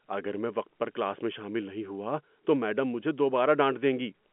اگر میں وقت پر کلاس میں شامل نہیں ہوا تو میڈم مجھے دوبارہ ڈانٹ دیں گی۔